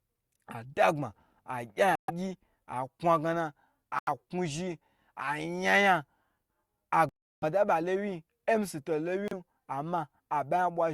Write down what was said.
adagbma agyi ayan gyi ah knua gna na aknu zhi ah nya nya, agbmada inba lo wyi yi mc to lo in wyi yin ama abha nya bwa